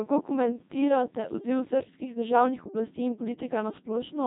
Kako komentirate odziv srbskih državnih oblasti in politike na splošno?